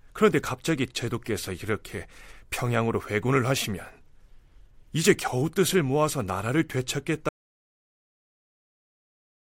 그런데 갑자기 제도께서 이렇게 평양으로 회군을 하시면 이제 겨우 뜻을 모아서 나라를 되찾겠다고